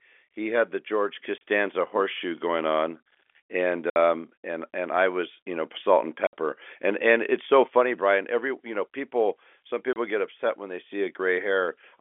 he had the George Costanza horseshoe going on, and um and and I was you know salt and pepper and and it's so funny Brian every you know people some people get upset when they see a gray hair